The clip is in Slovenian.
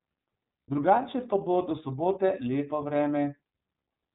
Drugače pa bo do sobote vreme lepo.